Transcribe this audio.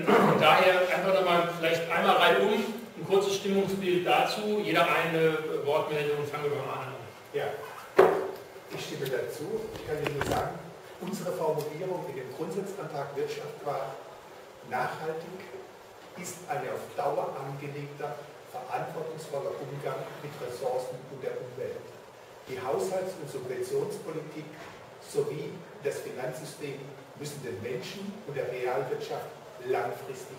von daher einfach nochmal vielleicht einmal rein um, ein kurzes Stimmungsbild dazu. Jeder eine Wortmeldung und fangen wir mal an. Ja, ich stimme dazu. Ich kann Ihnen nur sagen, unsere Formulierung in dem Grundsatzantrag Wirtschaft war nachhaltig, ist ein auf Dauer angelegter, verantwortungsvoller Umgang mit Ressourcen und der Umwelt. Die Haushalts- und Subventionspolitik sowie das Finanzsystem müssen den Menschen und der Realwirtschaft langfristig